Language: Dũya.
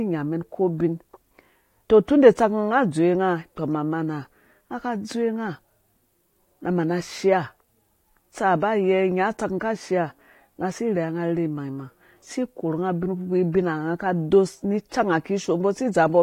nya ko buin to tunda tsak mum nga na mana shia tsaha ba yei nya tsak mum ka shea nga si rherha nga arherhe imangmang si korhe nga ubin kpurkpii abuna nga doisi cangha kishoo mbɔ si dzaa mbɔ